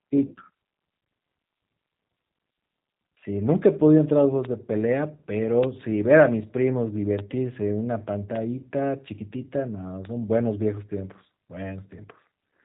antiguitos. Sí, nunca he podido entrar a los juegos de pelea, pero sí, ver a mis primos divertirse en una pantallita chiquitita, no, son buenos viejos tiempos, buenos tiempos.